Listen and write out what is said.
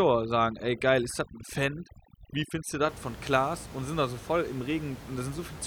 sagen, ey geil, ist das ein Fan? Wie findest du das von Klaas? Und sind da so voll im Regen und da sind so viele